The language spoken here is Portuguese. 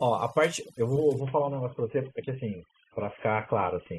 Ó, a parte, eu vou, vou falar um negócio pra você, é que assim, pra ficar claro, assim,